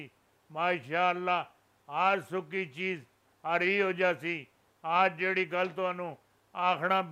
माशाला आज सुखी चीज़ हरी हो जासी आज जड़ी गल तू आखना